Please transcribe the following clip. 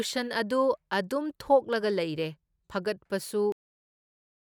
ꯑꯗꯨ ꯑꯗꯨꯝ ꯊꯣꯛꯂꯒ ꯂꯩꯔꯦ, ꯐꯒꯠꯄꯁꯨ ꯉꯝꯗ꯭ꯔꯦ꯫